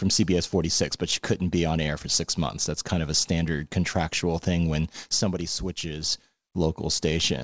from CBS 46, but she couldn't be on air for six months. That's kind of a standard contractual thing when somebody switches local stations.